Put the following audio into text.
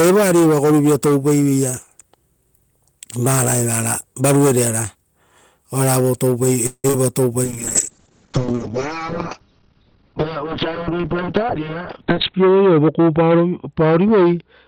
evoa ari evoa goruvira toupaiveira vara evara oara evoa toupaivere. Vosa aio ruipau ari eva tasipie rivere voariva karova ora vokuvu paorivere,